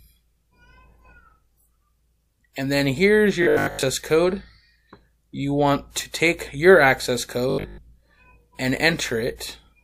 And then here's your access code. You want to take your access code and enter it